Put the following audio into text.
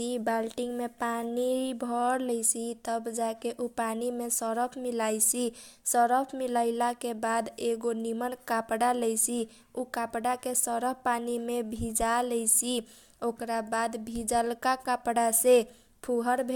बालटीनमे पानी भरलैसी तब जाके उ पानीमे सरफ मिलाइसी सरफ मिलाइलाके बाद एगो निमन कपडा लैसी उ कपडाके सरफ पानीमे भिजा लैसी ओकरा बाद भिजलका कपडासे फुहर